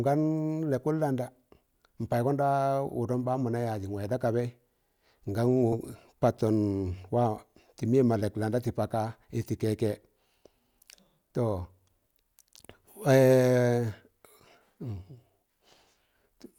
gan lẹịkụn landa n paịgọn da wụdọm ɓaan mọna yajị, n waị da kabaị ngan pattọn wa tị mịyẹm mọ lẹklanda tị paka tị keke tọ